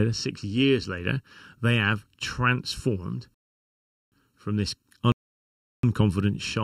later, six years later, they have transformed from this unconfident,